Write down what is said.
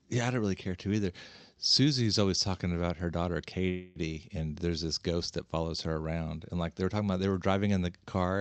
Yeah, I don't really care to either. Susie's always talking about her daughter Katie, and there's this ghost that follows her around. And like they were talking about, they were driving in the car,